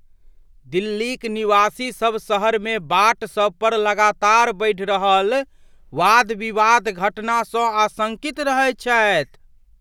दिल्लीक निवासीसब शहरमे बाट सब पर लगातार बढ़ि रहल वाद विवाद घटनासँ आशंकित रहैत छथि।